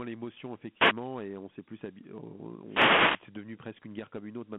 l'émotion effectivement et on sait plus c'est devenu presque une guerre comme une autre